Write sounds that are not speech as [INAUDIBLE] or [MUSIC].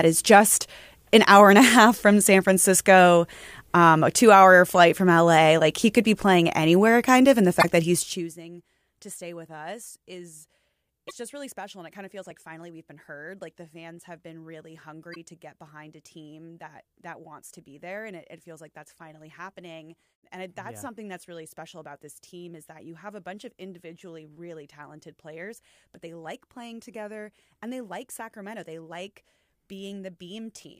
is just an hour and a [LAUGHS] half from San Francisco, um, a two hour flight from LA. Like he could be playing anywhere, kind of. And the fact that he's choosing to stay with us is. It's just really special, and it kind of feels like finally we've been heard. Like the fans have been really hungry to get behind a team that that wants to be there, and it, it feels like that's finally happening. And it, that's yeah. something that's really special about this team is that you have a bunch of individually really talented players, but they like playing together, and they like Sacramento. They like being the beam team.